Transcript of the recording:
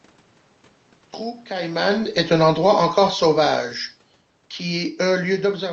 Trou Caïman est un endroit encore sauvage qui est un lieu d'observation